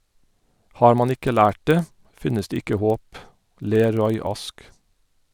Har man ikke lært det , finnes det ikke håp , ler Roy Ask.